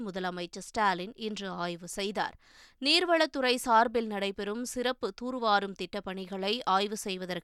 முதலமைச்சர் ஸ்டாலின் இன்று ஆய்வு செய்தார் நீர்வளத்துறை சார்பில் நடைபெறும் சிறப்பு தூர்வாரும் திட்டப்பணிகளை ஆய்வு செய்வதற்காக